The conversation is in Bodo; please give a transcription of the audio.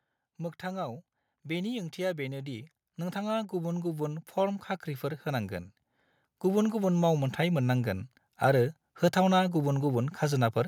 मोक्थांआव, बेनि ओंथिआ बेनो दि नोंथाङा गुबुन गुबुन फर्म खाख्रिफोर होनांगोन, गुबुन गुबुन मावमोनथाइ मोननांगोन, आरो होथावना गुबुन गुबुन खाजोनाफोर